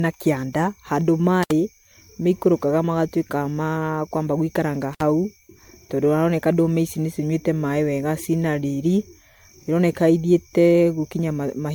kĩanda, handũ maaĩ maikũrũkaga magatuĩka ma kwamba gũikaranga hau. Tondũ haroneka ndũma ici nĩcinyuĩte maaĩ wega ciĩna riri. Nĩ ironeka ithiĩte gũkinya